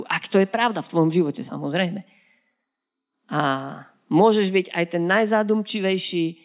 Ak to je pravda v tvojom živote, samozrejme. A môžeš byť aj ten najzádomčivejší,